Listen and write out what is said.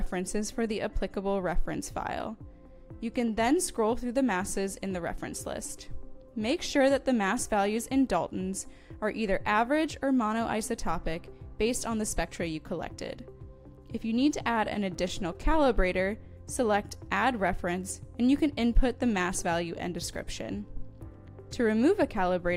references for the applicable reference file. You can then scroll through the masses in the reference list. Make sure that the mass values in Daltons are either average or monoisotopic based on the spectra you collected. If you need to add an additional calibrator, select Add Reference and you can input the mass value and description. To remove a calibrator